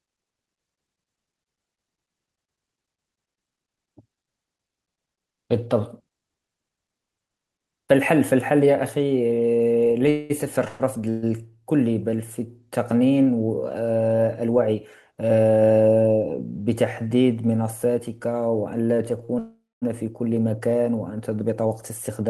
بالضبط فالحل فالحل يا أخي آه، ليس في الرفض الكلي بل في التقنين والوعي بتحديد منصاتك وأن لا تكون في كل مكان وأن تضبط وقت استخدامك